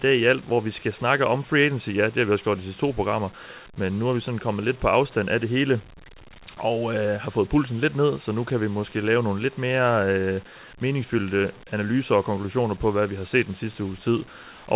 dag i alt, hvor vi skal snakke om free agency. Ja, det har vi også gjort i de sidste to programmer, men nu er vi sådan kommet lidt på afstand af det hele og øh, har fået pulsen lidt ned, så nu kan vi måske lave nogle lidt mere øh, meningsfyldte analyser og konklusioner på, hvad vi har set den sidste uges tid.